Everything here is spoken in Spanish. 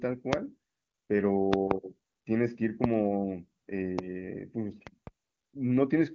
tal cual, pero tienes que ir como, eh, pues, no tienes